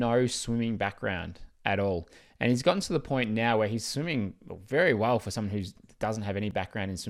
no swimming background at all. And he's gotten to the point now where he's swimming very well for someone who doesn't have any background in